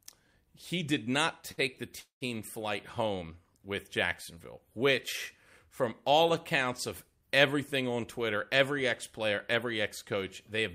he did not take the team flight home with Jacksonville, which, from all accounts of everything on Twitter, every ex player, every ex coach, they have